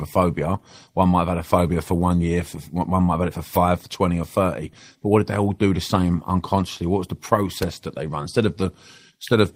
a phobia, one might have had a phobia for one year, for, one might have had it for five, for 20 or 30. But what did they all do the same unconsciously? What was the process that they run? Instead of the, instead of